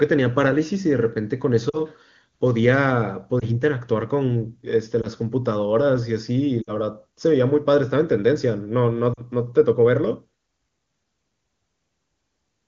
que tenía parálisis y de repente con eso podía, podía interactuar con este, las computadoras y así. Y verdad se veía muy padre, estaba en tendencia. No, no, ¿no te tocó verlo?